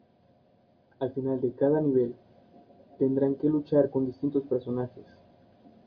Al final de cada nivel, tendrán que luchar con distintos personajes.